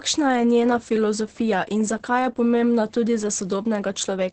Kakšna je njena filozofija in zakaj je pomembna tudi za sodobnega človeka?